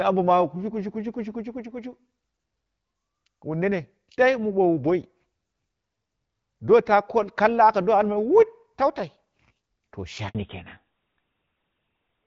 ambo mawu kushu kushu kushu kushu, wun nene dai mu mowu boi, do ta koni kallu akado almai wuti tantai, zo shani kenen